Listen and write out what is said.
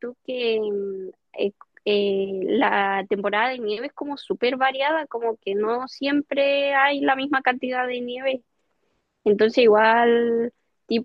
tú, que mm, eh, eh, la temporada de nieve es como súper variada, como que no siempre hay la misma cantidad de nieve. Entonces, igual, tipo,